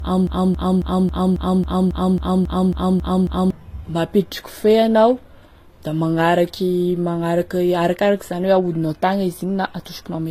mampiditry kofehy anao da magnaraky magnaraky arakaraky hoe zany ahodinao tagna izy igny na, atosikinao ame